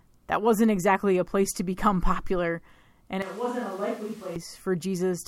That wasn't exactly a place to become popular, and it wasn't a likely place for Jesus